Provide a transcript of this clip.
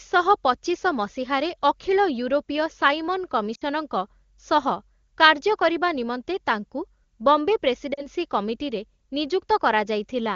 ଉଣେଇଶଶହ ପଚିଶ ମସିହାରେ ଅଖିଳ ୟୁରୋପୀୟ ସାଇମନ କମିଶନଙ୍କ ସହ କାର୍ଯ୍ୟ କରିବା ନିମନ୍ତେ ତାଙ୍କୁ ବମ୍ବେ ପ୍ରେସିଡେନ୍ସି କମିଟିରେ ନିଯୁକ୍ତ କରାଯାଇଥିଲା